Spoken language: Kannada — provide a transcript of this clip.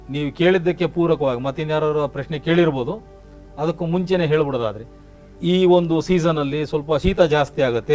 ನೀವು ಕೇಳಿದ್ದಕ್ಕೆ ಪೂರಕವಾಗಿ ಮತ್ತಿನ್ಯಾರು ಪ್ರಶ್ನೆ ಕೇಳಿರ್ಬೋದು ಅದಕ್ಕೂ ಮುಂಚೆನೇ ಹೇಳ್ಬಿಡೋದಾದ್ರೆ ಈ ಒಂದು ಸೀಸನಲ್ಲಿ ಸ್ವಲ್ಪ ಶೀತ ಜಾಸ್ತಿ ಆಗುತ್ತೆ